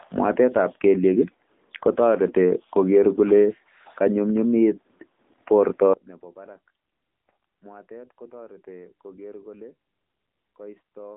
mwatet ab keliek kotareti Koger Kole konyumnyumit borta Nebo Barak mwatet kotareti Koger Kole kaisto